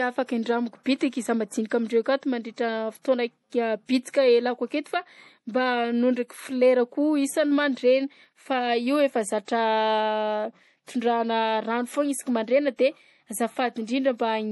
afaka hindramiko bitika zamadinika amindreo akato mandritra fotoana bitika ialako aketo fa mba hanondraka folerako io isan'ny mandraina? Fa io efa zatra tondrahana rano foagna isaka mandraina de azafady indrindra mba